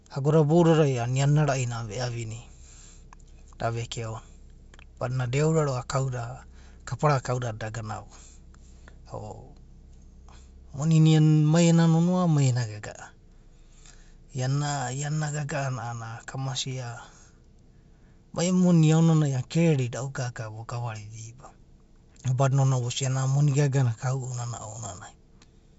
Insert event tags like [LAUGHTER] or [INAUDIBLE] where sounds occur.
Ago da bou dadai a’anana iana ena ra’i na a’anana ve’avina, da vekaona, badinana da euraroa’va kauda, kapara da kaudada eda gana uga. [HESITATION] monina ianana mai ena nonoa, mai ena gaga’a, iana, iana ena gaga’ana a’anana kamasia mai emu moni aonanai korere da irau gaga vogavari diba badina ona vosia na moni gagana kau una ounanai,